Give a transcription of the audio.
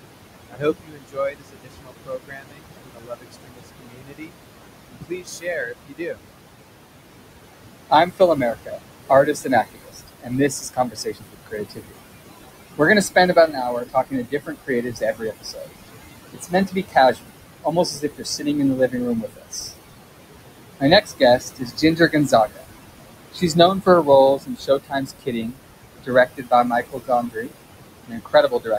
I hope you enjoy this additional programming from the Love Extremist community, and please share if you do. I'm Phil America, artist and activist, and this is Conversations with Creativity. We're going to spend about an hour talking to different creatives every episode. It's meant to be casual, almost as if you're sitting in the living room with us. My next guest is Ginger Gonzaga. She's known for her roles in Showtime's Kidding, directed by Michael Gondry, an incredible